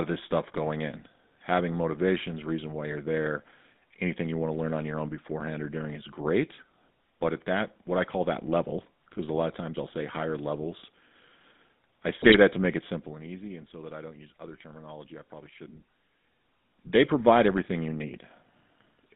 of this stuff going in. Having motivations, reason why you're there, anything you want to learn on your own beforehand or during is great. But at that, what I call that level, because a lot of times I'll say higher levels, I say that to make it simple and easy and so that I don't use other terminology I probably shouldn't. They provide everything you need.